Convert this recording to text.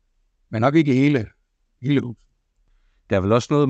Men nok ikke hele, hele huset. Der er vel også noget,